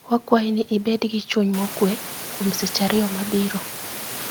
Wakwayi ni ibed gi chuny mokuwe kuom seche ariyo mabiro.